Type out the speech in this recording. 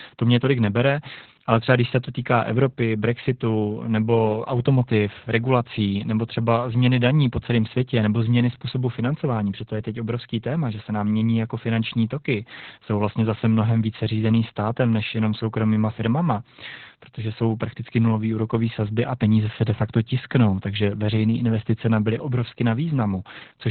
to mě tolik nebere. Ale třeba když se to týká Evropy, Brexitu, nebo automotiv, regulací, nebo třeba změny daní po celém světě, nebo změny způsobu financování, protože to je teď obrovský téma, že se nám mění jako finanční toky, jsou vlastně zase mnohem více řízený státem než jenom soukromýma firmama, protože jsou prakticky nulový úrokový sazby a peníze se de facto tisknou, takže veřejné investice nabyly obrovsky na významu, což